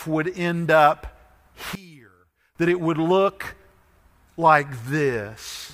would end up here, that it would look like this.